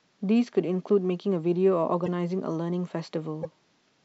these could include making a video or organising a learning festival